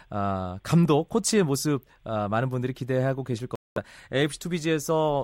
어, 감독, 코치의 모습 어, 많은 분들이 기대하고 계실 겁니다. AFC 투비지에서